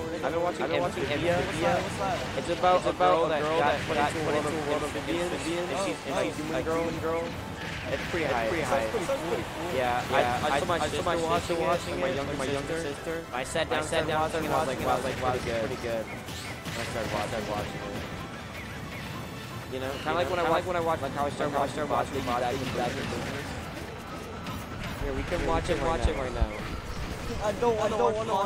Mandalorian. I've been watching Amphibia. What's that? It's about a girl that got put into a world of amphibians, and oh. she's a human girl. It's pretty hype. That sounds pretty cool. Yeah, I, I saw my sister watching it, like my younger sister. I sat down and started watching it, and I was like, wow, this is pretty good. And I started watching it. You know, kind of like when I watched, like how I started watching Boss Baby back in business. Here, we can watch it right now. I don't want to watch